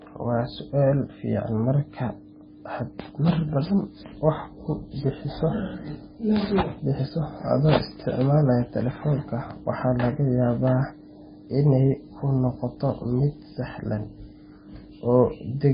Waa sual fican markaad wax kubixiso adhigo isticmaalayo waxeey kunoqon karta mid sahlan,